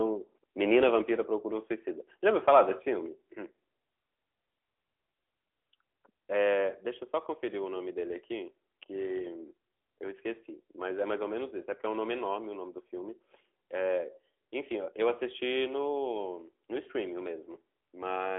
um. Menina vampira procura um suicida. Já ouviu falar desse filme? É, deixa eu só conferir o nome dele aqui, que eu esqueci. Mas é mais ou menos isso. É porque é um nome enorme o nome do filme. É, enfim, eu assisti no, no streaming mesmo. Mas.